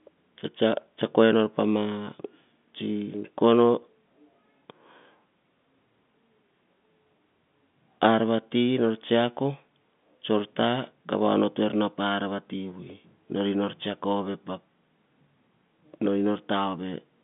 Tsitsako enor pama tsi gono ar vati nor tsiako tsor ta kava onoto er nau pa ar arvati vui nor enor tah ove